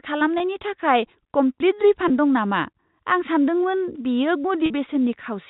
खालामनायनि थाखाय complete refund दं नामा, आं सान्दोंमोन बेयो गुदि बेसेननि खावसेल'।